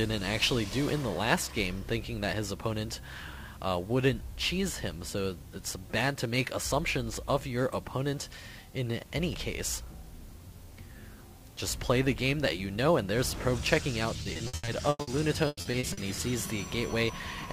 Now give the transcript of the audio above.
didn't actually do in the last game, thinking that his opponent uh, wouldn't cheese him, so it's bad to make assumptions of your opponent in any case. Just play the game that you know, and there's Probe checking out the inside of Lunatone's base, and he sees the gateway,